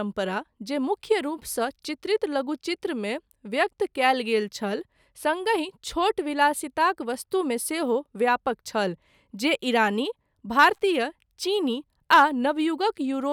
परम्परा, जे मुख्य रूपसँ चित्रित लघुचित्रमे व्यक्त कयल गेल छल, सङ्गहि छोट विलासिताक वस्तुमे सेहो व्यापक छल, जे ईरानी, भारतीय, चीनी आ नवयुगक यूरोपीय